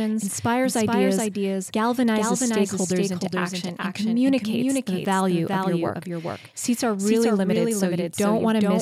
inspires ideas, galvanizes stakeholders into action, and communicates the value of your work. Seats are really limited, so you don't